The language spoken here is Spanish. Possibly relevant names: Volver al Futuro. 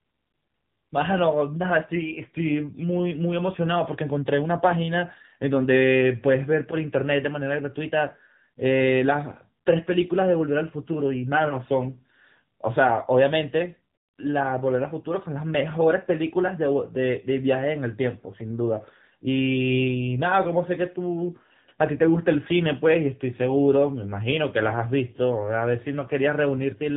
Mano, nada, estoy, estoy muy, muy emocionado porque encontré una página en donde puedes ver por internet de manera gratuita eh, las tres películas de Volver al Futuro y, mano, son O sea, obviamente, las Volver al Futuro son las mejores películas de, vo- de, de viaje en el tiempo, sin duda. Y nada, como sé que tú, a ti te gusta el cine, pues, y estoy seguro, me imagino que las has visto. A ver si no querías reunirte y